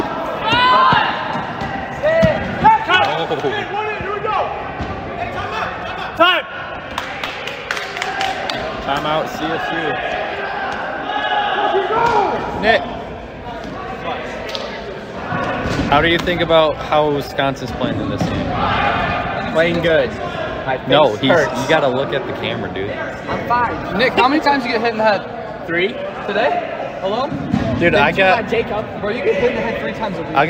Nick. How do you think about how Wisconsin's playing in this game? Playing good. No, he's, hurts. you got to look at the camera, dude. I'm fine. Nick, how many times you get hit in the head? Three today? alone. Dude, I got, got Jacob. Bro, you get hit in the head three times a week. I